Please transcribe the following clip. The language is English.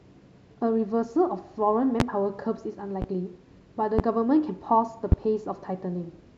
a reversal of foreign manpower curbs is unlikely but the government can pause the pace of tightening